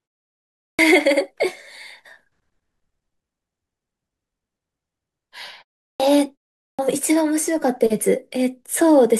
えーお一番面白かったやつ。えーそうで